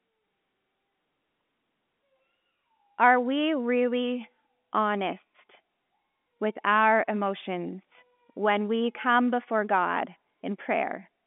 Are we really honest with our emotions when we come before God in prayer?